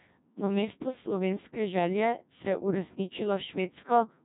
Namesto slovenske želje se je uresničila švedska